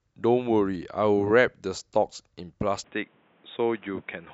don't worry I will wrap the stalks in plastic so you can